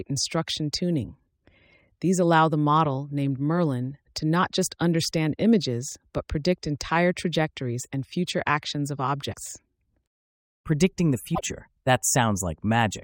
instruction tuning. These allow the model, named Merlin, to not just understand images, but predict entire trajectories and future actions of objects. Predicting the future, that sounds like magic.